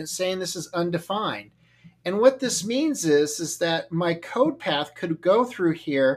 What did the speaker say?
It's saying this is undefined. And what this means is, is that my code path could go through here